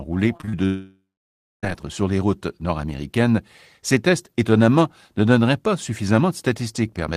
roulé plus de kilomètres sur les routes nord-américaines, ces tests, étonnamment, ne donneraient pas suffisamment de statistiques permettant